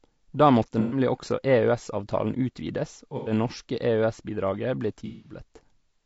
Da måtte nemlig også EØS-avtalen utvides, det norske EØS-bidraget ble tidoblet.